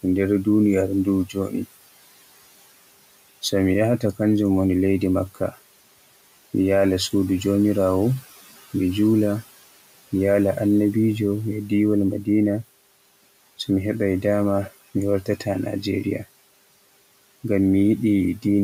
ender duniyaaru ndu joni, so mi yahta kanjum woni leydi Makka, mi yaala suudu jomiraawo, mi jula mi yaala Annabijo e diiwal Madina so mi heɓaay dama mi wartata Najeriya. Ngam mi yiɗi dina